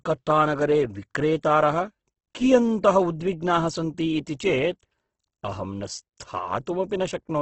कोल्कत्तानगरे विक्रेतारः कियन्तः उद्विग्नाः सन्ति इति चेत् अहं न स्थातुमपि न शक्नोमि।